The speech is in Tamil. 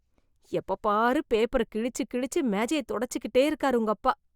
எப்பப் பாரு, பேப்பர கிழிச்சு கிழிச்சு மேஜைய தொடச்சிக்கிட்டே இருக்காரு உங்கப்பா...